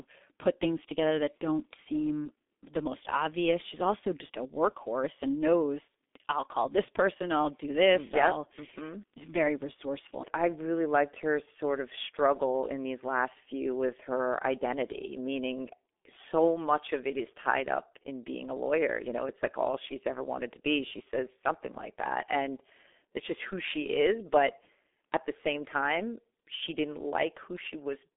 put things together that don't seem the most obvious. She's also just a workhorse and knows I'll call this person, I'll do this. Yep. I'll mm-hmm. very resourceful. I really liked her sort of struggle in these last few with her identity, meaning so much of it is tied up in being a lawyer. You know, it's like all she's ever wanted to be. She says something like that. And it's just who she is. But at the same time, she didn't like who she was